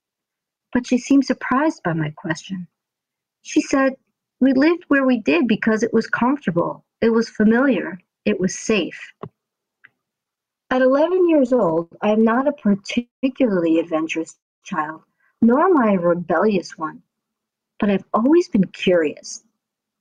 But she seemed surprised by my question. She said, We lived where we did because it was comfortable, it was familiar, it was safe. At 11 years old, I am not a particularly adventurous child, nor am I a rebellious one, but I've always been curious.